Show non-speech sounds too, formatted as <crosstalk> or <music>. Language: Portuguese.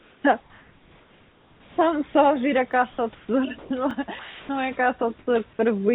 Está-me só a vir a caça ao tesouro, <laughs> não é, não é caça ao tesouro, que parvoíce.